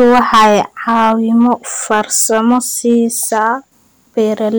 waxay caawimo farsamo siisaa beeralayda